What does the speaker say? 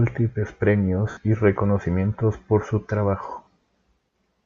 múltiples premios y reconocimientos por su trabajo.